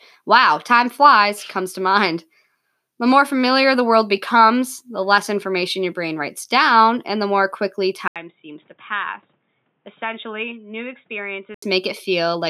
wow, time flies, comes to mind. The more familiar the world becomes, the less information your brain writes down, and the more quickly time seems to pass. Essentially, new experiences make it feel like